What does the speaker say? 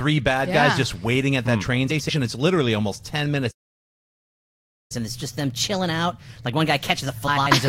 three bad yeah. guys just waiting at that mm. train station. It's literally almost ten minutes, and it's just them chilling out. Like one guy catches a fly and he's